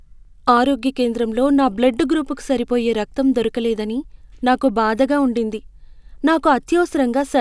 ఆరోగ్య కేంద్రంలో నా బ్లడ్ గ్రూపుకు సరిపోయే రక్తం దొరకలేదని నాకు బాధగా ఉండింది. నాకు అత్యవసరంగా